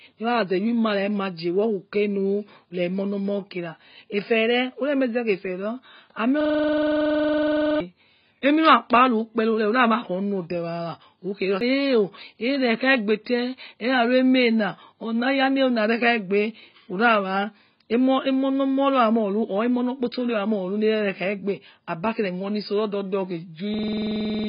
hiwaghoza yi ima enra, ima aize. Lure emono khira efe re ure maize airuyo amie le aimie kpa ari ukpe ero re lodewa re ai ire khagbe te lere khimela ola yala rekha iabe ura wa mo lomo rue omolo ra ane or ormo olokposo ru rue lere khaigbe abagbe yo liso adada ghe liso